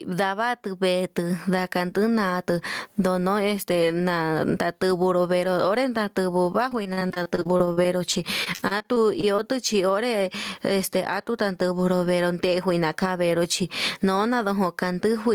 dabatuu veetu ndakanuu ndatuu ndono este. na'a natuvunru veeró onré danduju bajuina ndato ndatuburuu venró chí atuu ihotu chí onre este atun ndanduguru venru ndejui nakavero, chí nona ndojo kandii